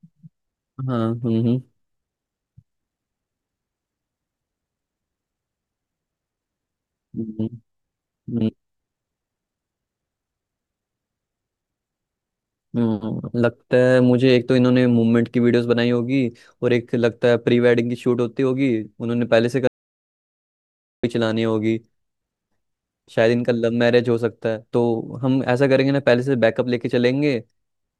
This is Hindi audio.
हाँ हम्म हम्म हम्म, हम्म, हम्म, हम्म, हम्म, हम्म, लगता है मुझे एक तो इन्होंने मूवमेंट की वीडियोस बनाई होगी और एक लगता है प्री वेडिंग की शूट होती होगी उन्होंने पहले से करके वही चलानी होगी शायद इनका लव मैरिज हो सकता है तो हम ऐसा करेंगे ना पहले से बैकअप लेके चलेंगे